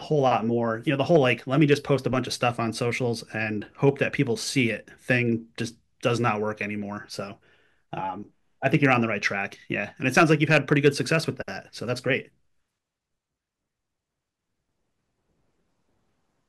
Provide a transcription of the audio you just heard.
whole lot more. You know, the whole like, let me just post a bunch of stuff on socials and hope that people see it thing just does not work anymore. So um, I think you're on the right track. Yeah, and it sounds like you've had pretty good success with that, so that's great.